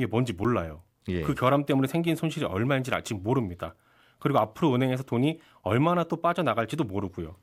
이게 뭔지 몰라요. 예. 그 결함 때문에 생긴 손실이 얼마인지 아직 모릅니다. 그리고 앞으로 은행에서 돈이 얼마나 또 빠져나갈지도 모르고요.